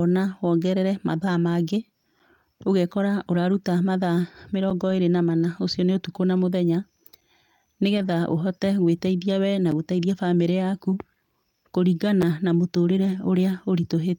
wongerere mathaa mangĩ ũgekora ũraruta mathaa mĩrongo ĩĩrĩ na mana, ũcio nĩ ũtukũ na mũthenya nĩgetha ũhote gwĩteithia we na gũteithia bamĩrĩ yaku kũringana na mũtũrĩre ũrĩa ũritũhĩte